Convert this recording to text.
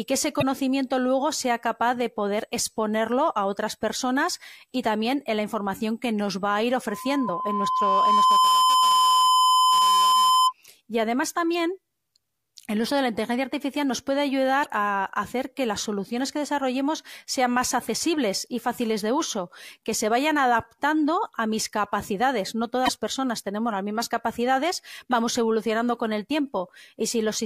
que ese conocimiento luego sea capaz de poder exponerlo a otras personas y también en la información que nos va a ir ofreciendo en nuestro, trabajo para ayudarnos. Y además también el uso de la inteligencia artificial nos puede ayudar a hacer que las soluciones que desarrollemos sean más accesibles y fáciles de uso, que se vayan adaptando a mis capacidades. No todas las personas tenemos las mismas capacidades, vamos evolucionando con el tiempo y si los